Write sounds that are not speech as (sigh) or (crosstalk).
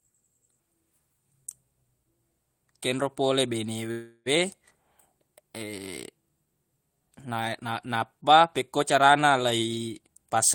(noise) kenro pole bene we (hesitation) na- nappa fekko carana leipassediangeng